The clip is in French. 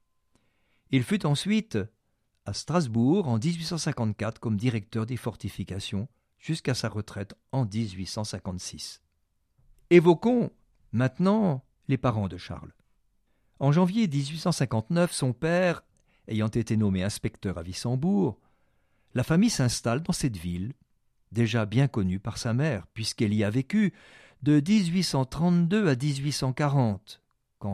Il fut ensuite à Strasbourg en 1854 comme directeur des fortifications jusqu'à sa retraite en 1856. Évoquons maintenant les parents de Charles. En janvier 1859, son père, ayant été nommé inspecteur à Wissembourg, la famille s'installe dans cette ville déjà bien connue par sa mère, puisqu'elle y a vécu, de 1832 à 1840, quand